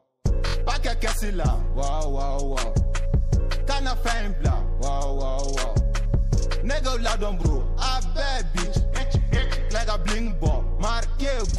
Pack Paka Kassila, wow, wow, wow. bling bitch, marquei